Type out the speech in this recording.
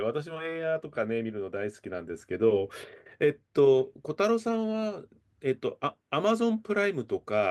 私も映画とかね、見るの大好きなんですけど、えっと、小太郎さんは、えっと、あ、アマゾンプライムとか、